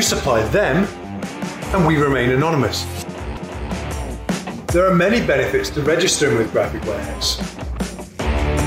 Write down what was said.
supply them, and we remain anonymous. There are many benefits to registering with Graphic Warehouse.